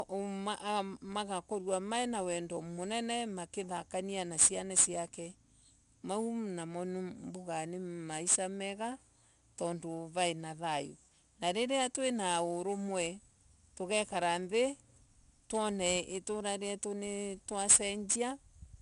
magakorua mina wendo munene makithania na siana siake mau namo mbugaga ni maisa mega tondu vai na thayo. Na riria twina urumwe. tugekara thii twone itura rieto niriasenjia